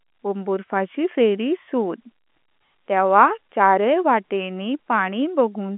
पोंबुर्फा ची फेरी सुन, तेव्हा चारे वाटेनी पाणी बगुं